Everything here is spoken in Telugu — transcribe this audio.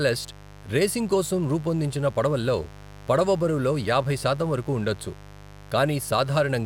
బ్యాలస్ట్, రేసింగ్ కోసం రూపొందించిన పడవల్లో, పడవ బరువులో యాభై శాతం వరకు ఉండొచ్చు, కానీ సాధారణంగా